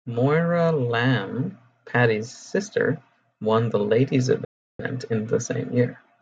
Moira Lambe, Paddy's sister, won the ladies' event in the same year.